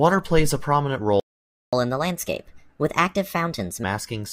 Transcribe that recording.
Water plays a prominent role in the landscape, with active fountains masking